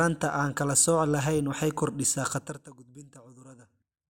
Taranta aan kala sooc lahayn waxay kordhisaa khatarta gudbinta cudurrada.